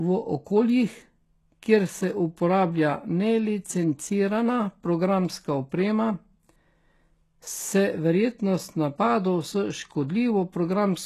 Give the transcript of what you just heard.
V okoljih, kjer se uporablja nelicencirana programska oprema, se verjetnost napadov s škodljivo programsko